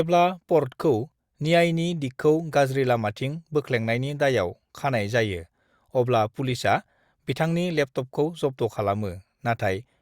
जेब्ला पर्टखौ न्यायनि दिगखौ गाज्रि लामाथिं बोख्लेंनायनि दायआव खानाय जायो अब्ला पुलिसआ बिथांनि लेपटपखौ जब्द' खालामो नाथाय